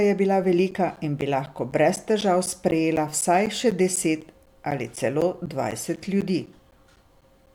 je bila velika in bi lahko brez težav sprejela vsaj še deset ali celo dvajset ljudi.